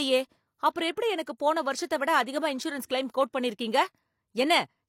இல்லையே, அப்புறம் எப்படி எனக்கு போன வருஷத்தை விட அதிகமா இன்சூரன்ஸ் கிளெய்ம் கோட் பண்ணியிருக்கீங்க? என்ன,